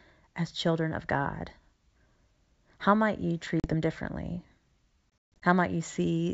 as children of God. How might you treat them differently? How might you see